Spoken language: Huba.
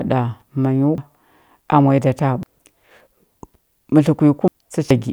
ɗa manyo a manyi da taa mətləkunyi kuma tsa cha da gi